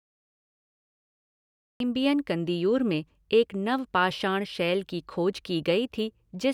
सेम्बियन कंदियूर में एक नवपाषाण शैल की खोज की गई थी जिस